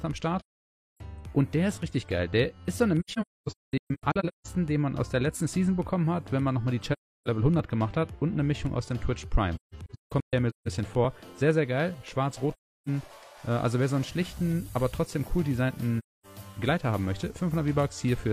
am Start. Und der ist richtig geil. Der ist so eine Mischung aus dem allerletzten, den man aus der letzten Season bekommen hat, wenn man nochmal die Challenge Level 100 gemacht hat, und eine Mischung aus dem Twitch Prime. So kommt der mir so ein bisschen vor. Sehr, sehr geil. Schwarz-rot gehalten. Äh, also wer so einen schlichten, aber trotzdem cool designten Gleiter haben möchte, 500 V-Bucks hier für